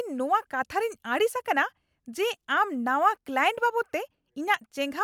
ᱤᱧ ᱱᱚᱣᱟ ᱠᱟᱛᱷᱟᱨᱮᱧ ᱟᱹᱲᱤᱥ ᱟᱠᱟᱱᱟ ᱡᱮ ᱟᱢ ᱱᱟᱶᱟ ᱠᱞᱟᱭᱮᱱᱴ ᱵᱟᱵᱚᱫᱛᱮ ᱤᱧᱟᱹᱜ ᱪᱮᱸᱜᱷᱟᱣᱱᱟ